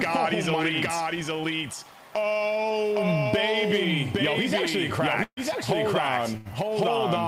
oh, my God. He's elite. Oh, baby. Yo, he's actually cracked. Hold on. Hold